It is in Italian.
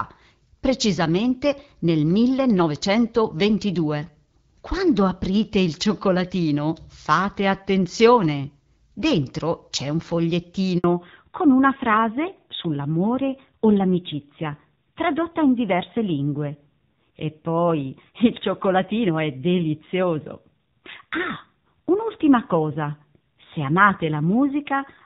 precisamente nel 1922. Quando aprite il cioccolatino, fate attenzione. Dentro c'è un fogliettino con una frase sull'amore o l'amicizia, tradotta in diverse lingue. E poi il cioccolatino è delizioso. Ah, un'ultima cosa. Se amate la musica,